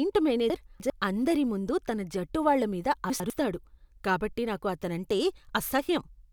Client manager అందరి ముందు తన జట్టు వాళ్ళ మీద అరుస్తాడు కాబట్టి నాకు అతనంటే అసహ్యం.